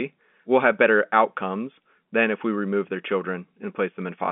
will have better outcomes than if we remove their children and place them in foster